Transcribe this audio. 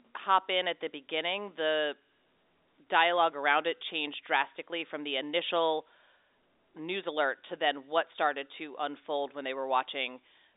hop in at the beginning, the dialogue around it changed drastically from the initial news alert to then what started to unfold when they were watching